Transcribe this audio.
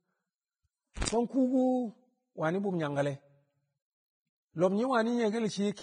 fang kuuku wani̱ bu̱b nyangkale̱ lo̱b nyi̱ wani̱ nyi̱ye̱ke̱l shiye